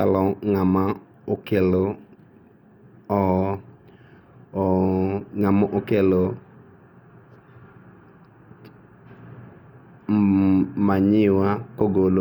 ochalo ng'ama okelo ng'ama okelo manyiwa kogolo